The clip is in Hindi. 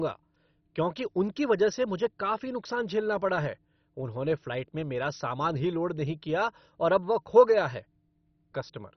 क्योंकि उनकी वजह से मुझे काफी नुकसान झेलना पड़ा है, उन्होंने फ़्लाइट में मेरा सामान ही लोड नहीं किया और अब वह खो गया है। कस्टमर